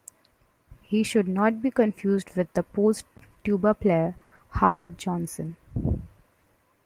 He should not be confused with the post-bop tuba player, Howard Johnson.